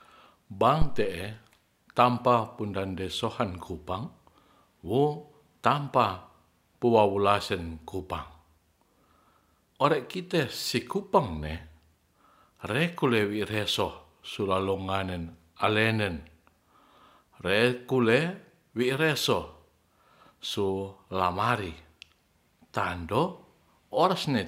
Bank te'e tampa pundade sohan kupang wo tampa puwawo lasen kupang ore kite si kupang ne re kulewi resoh sulalo manen alenen rekule wi reso su lamari tando ores ne